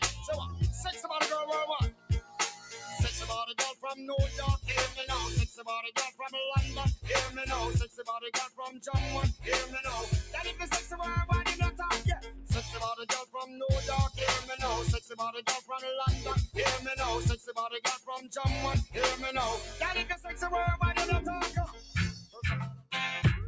from New York, hear me now. Sexy body girl from London, hear me now. Sexy body girl from Jamaica, hear me now. That if you sexy, why body not talk yet? Sexy body girl from New York, hear me now. Sexy body girl from London, hear me now. Sexy body girl from Jamaica, hear me now. That if you sexy, why body not talk?